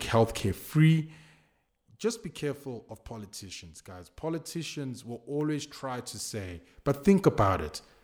healthcare free. Just be careful of politicians, guys. Politicians will always try to say, but think about it.